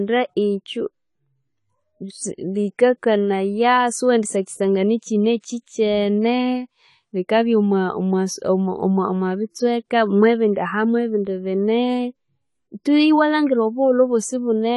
ikyo si likakanaya siwendisyakisangana ikine ikyikyene bikabya omwa omwas omwa omwabitsweka mw'ebindi ahamw'ebindi binee, tu iwalhangira obuholho obw'osi ibuneho